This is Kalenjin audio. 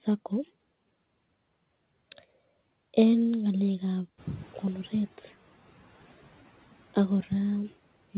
sacco?? eng ngalekab konoret ak koraa